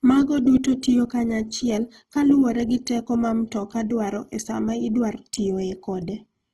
Mago duto tiyo kanyachiel kaluwore gi teko ma mtoka dwaro e sa ma idwaro tiyoe kode.